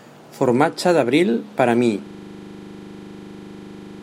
Formatge d'abril, per a mi;